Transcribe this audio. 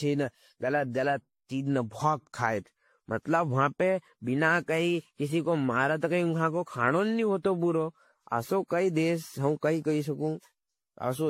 मच्चेन, गलत गलत चीज न भौक खायेथ मतलब वहाँपे बिना कही, किसी को मारत कही। वहाँको खानों नहीं होतो बुरो असो कही देश, हम कही कही सकुँ असो